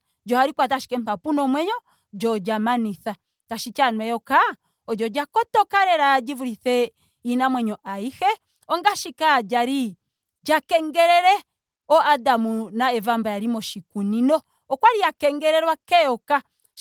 Lyo ohali kwata ashike mpa puna omwenyo lyo olya manitha. Tashiti ano eyoka olyo lya kotoka lela li vulithe iinamwenyo ayihe. ongaashi kaalyali lya kengelele oo adam na eva mba yali moshikunino. Okwali ya kengelelwa keyoka